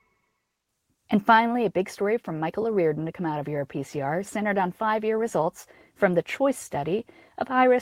And finally, a big story from Michael O'Riordan to come out of EuroPCR, centered on five year results from the CHOICE study of high risk